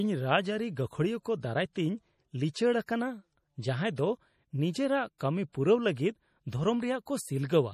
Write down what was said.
ᱤᱧ ᱨᱟᱡᱽ ᱟᱹᱨᱤ ᱜᱟᱹᱠᱷᱩᱲᱤᱭᱟᱹ ᱠᱚ ᱫᱟᱨᱟᱭᱛᱮᱧ ᱞᱤᱪᱟᱹᱲ ᱟᱠᱟᱱᱟ ᱡᱟᱦᱟᱸᱭᱫᱚ ᱱᱤᱡᱮᱨᱟᱜ ᱠᱟᱹᱢᱤᱯᱩᱨᱟᱹᱣ ᱞᱟᱹᱜᱤᱫ ᱫᱷᱚᱨᱚᱢ ᱨᱮᱭᱟᱜ ᱠᱚ ᱥᱤᱞᱜᱟᱹᱣᱟ ᱾